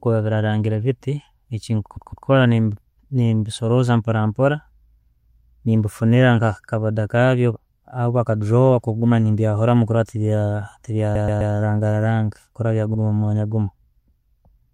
obwenkurora birarangire biti, ekyenkukora ne- nebisoroza mpora mpora nebifunira nka akakabada kayo orba aka drawer ko guma nembyahuramu kurora tebya bya- byararangaranga kurora byaguma omumwanya gumu.